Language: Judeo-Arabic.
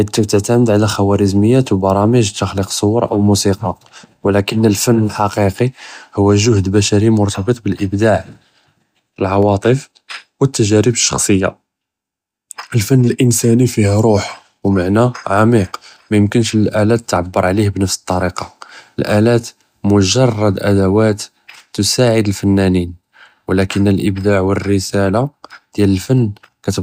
חִית תְעְתַאמֶד עַלַא כֻּוַרְזִמִיַאת וּבְּרַאמִג תִחְלַק צוּאַר אָו מוּסִיקַא, וַלַכִּן אֶלְפַן אֶלְחַקִיקִי הוּוַא גֻהְד בַּשַרִי מֻרְתַבֶּט בִּאלְאִבְּדַאע, אלְעַוַאטֶף, וּאלְתַגַ'ארִב אלשַּחְסִיַּה, אֶלְפַן אֶלְאִנְסַאנִי פִיה רוּח וּמַעְנַא עַמִיק מַא יְמְכִּנְש לִאלְאַאלַאת תְעַבֶּר עַלִיה בִּנַפְס אֶלְטַרִיקַה, אלְאַאלַאת מֻגַ'רַד אַדַאוַאת תְסַאעֶד אֶלְפַנַאנִין, וּלַכִּן אֶלְאִבְּדַאע וּאלְרִסַאלַה דִיָאל אֶלְפַן כִּתְבְּקַא